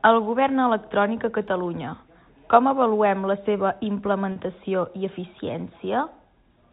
El govern electrònic a Catalunya: com avaluem la seva implementació i eficiència?